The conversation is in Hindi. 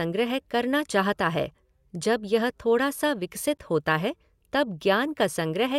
संग्रह करना चाहता है, जब यह थोड़ा सा विकसित होता है तब ज्ञान का संग्रह